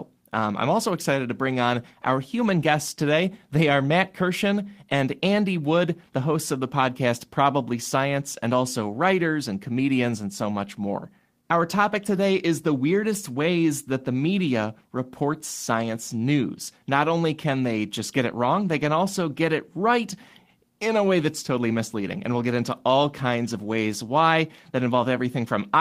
Um, I'm also excited to bring on our human guests today. They are Matt Kirshen and Andy Wood, the hosts of the podcast Probably Science, and also writers and comedians and so much more. Our topic today is the weirdest ways that the media reports science news. Not only can they just get it wrong, they can also get it right in a way that's totally misleading. And we'll get into all kinds of ways why that involve everything from